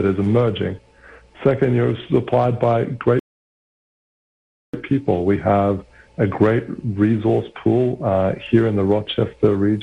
is emerging. Second, you're supplied by great people. We have a great resource pool uh, here in the Rochester region.